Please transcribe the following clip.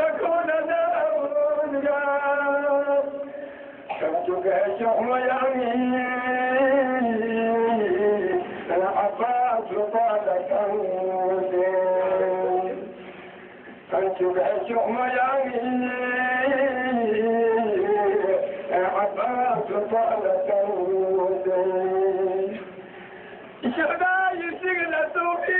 شؤم يمين العطاء طالت أنزل أنت شؤم يمين